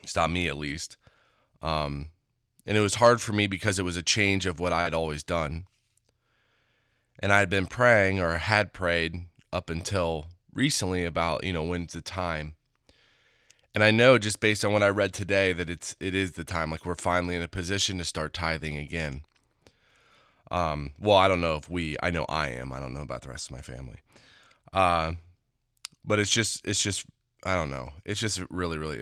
stopped me at least. Um, and it was hard for me because it was a change of what I had always done. And I had been praying or had prayed up until recently about, you know, when's the time and I know just based on what I read today that it's it is the time. Like we're finally in a position to start tithing again. Um, well, I don't know if we. I know I am. I don't know about the rest of my family. Uh, but it's just it's just I don't know. It's just really really